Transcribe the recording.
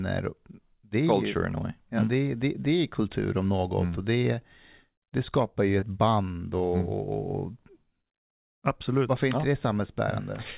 vinner. Det är, Culture in a way. Mm. Ja, det, det, det, är kultur om något mm. och det är det skapar ju ett band och, mm. och Absolut. Varför är inte ja. det samhällsbärande?